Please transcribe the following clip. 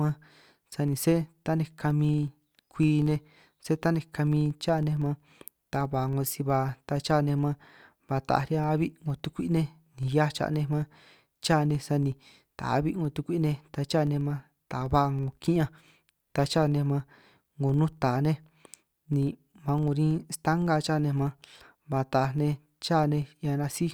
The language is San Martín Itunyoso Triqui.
man, sani sé taninj kamin kwi nej sé taninj kamin cha nej man, ta ba 'ngo si ba ta cha nej man ba taaj ñan abi' 'ngo tukwi' nej ni 'hiaj cha nej man cha nej sani ta abi' 'ngo tukwi' nej, ta cha nej man ta ba 'ngo ki'ñanj ta cha nej man 'ngo nuta nej ni man 'ngo rin stanga cha nej man, ba taaj nej chaj nej ñan nasíj